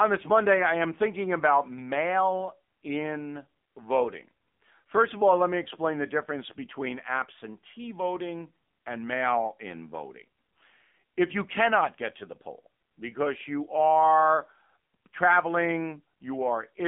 On this Monday, I am thinking about mail in voting. First of all, let me explain the difference between absentee voting and mail in voting. If you cannot get to the poll because you are traveling, you are